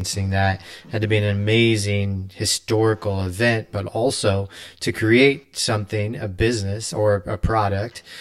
that had to be an amazing historical event, but also to create something, a business or a product